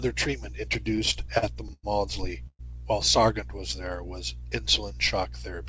treatment introduced at the Maudsley while Sargant was there was insulin shock therapy.